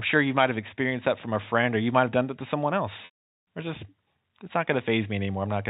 sure you might have experienced that from a friend, or you might have done that to someone else. Or just, it's not going to phase me anymore. I'm not going